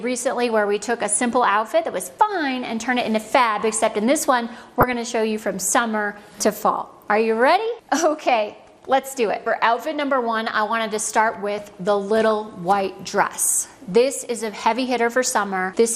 recently where we took a simple outfit that was fine and turned it into fab, except in this one, we're gonna show you from summer to fall. Are you ready? Okay, Let's do it. For outfit number one, I wanted to start with the little white dress. This is a heavy hitter for summer. This